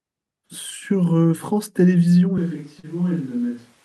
Sur euh, France Télévisions, effectivement, ils ne mettent pas